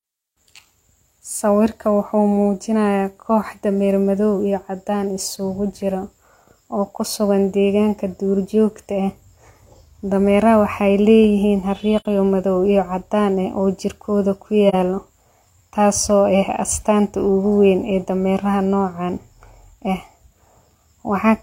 Sawirka waxuu muujinaya koox damaan madow iyo cadaan isugu jira oo ku sugan deegaanka duurjoogta ah. Damaaraha waxaa leeyihiin har yaqeen madow iyo cadaan ah oo jirkooda ku yaalo, taasoo eh astaanta ugu weyn ee damaarnaa noocaan ah. Waxaa